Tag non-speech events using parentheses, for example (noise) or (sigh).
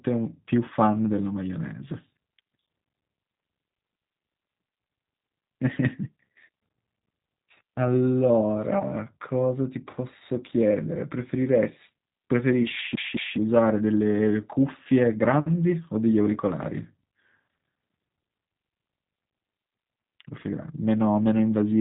un- più fan della maionese. (laughs) Allora, cosa ti posso chiedere? Preferiresti, preferisci usare delle cuffie grandi o degli auricolari? Cuffie grandi, meno, meno invasive